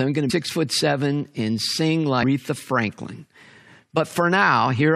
I'm going to six foot seven and sing like Aretha Franklin. But for now, here